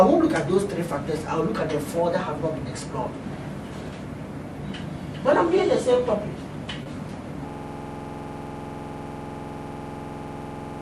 won't look at those three factors, I'll look at the four that have not been explored. But I'm doing the same topic.